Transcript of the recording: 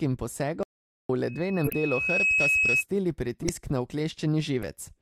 posegom v ledvenem delu hrbta sprostili pritisk na ukleščeni živec.